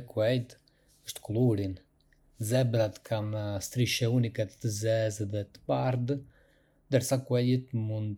kuajve është culurin: zebrat kanë strisce unikë të zezë dhe të bardhë, ndërsa kuajt mund